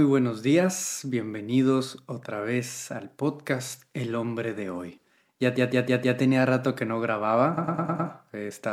buenos días. Bienvenidos otra vez al podcast El hombre de hoy. Ya tenía rato que no grababa. He